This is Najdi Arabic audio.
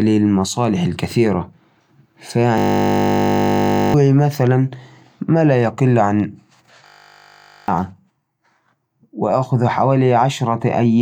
للإستجمام والراحة. عشان أكون أكثر إنتاجية. أحياناً أخذ إجازات قصيرة